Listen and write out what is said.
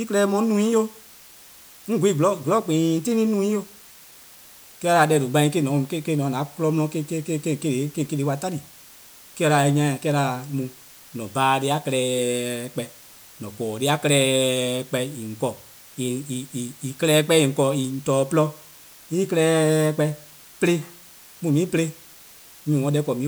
'on no-ih 'o, on :gweh-ih 'zorn klehkpeh 'on no-ih 'o, 'de or 'da deh :due' gbai' eh-: :ne 'de :an-a' 'kmo 'di eh-: 'on se-dih 'tali. 'De or 'de eh 'nyene :eh?, 'de or 'da, mu :an-a'a: bhaan deh+-a klehkpeh, :an :korn :deh+-a klehkpeh :on 'ble-a', :en klehkpeh :on :kpa-dih-a :porluh, en-a klehkpeh plo-ih, mu :on 'ye-ih plo :nyor :on se-a deh :korn :on